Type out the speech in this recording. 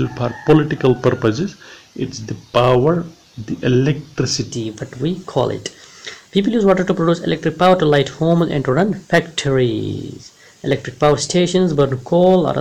for political purposes it's the power the electricity but we call it people use water to produce electric power to light home and to run factories electric power station burn coal और